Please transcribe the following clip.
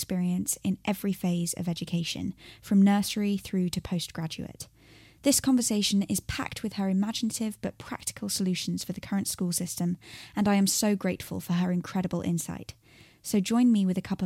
experience in every phase of education, from nursery through to postgraduate. This conversation is packed with her imaginative but practical solutions for the current school system, and I am so grateful for her incredible insight. So join me with a cup of